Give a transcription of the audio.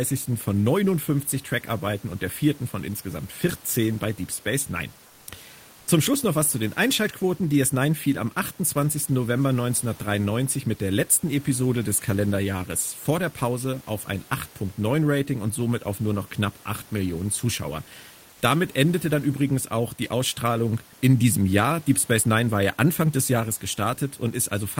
von 59 Trackarbeiten und der vierten von insgesamt 14 bei Deep Space Nine. Zum Schluss noch was zu den Einschaltquoten. DS9 fiel am 28. November 1993 mit der letzten Episode des Kalenderjahres vor der Pause auf ein 8.9 Rating und somit auf nur noch knapp 8 Millionen Zuschauer. Damit endete dann übrigens auch die Ausstrahlung in diesem Jahr. Deep Space Nine war ja Anfang des Jahres gestartet und ist also